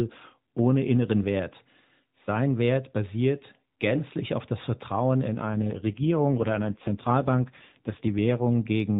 ohne inneren Wert. Sein Wert basiert gänzlich auf das Vertrauen in eine Regierung oder in eine Zentralbank, dass die Währung gegen